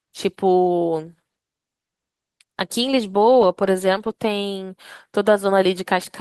Tipo, aqui em Lisboa, por exemplo, tem toda a zona ali de Cascais,